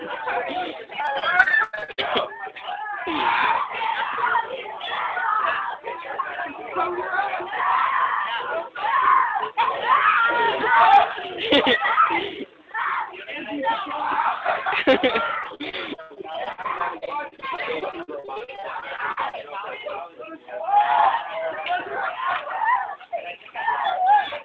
ha ha.